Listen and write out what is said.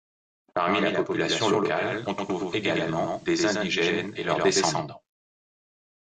Parmi la population locale, on trouve également des indigènes et leurs descendants.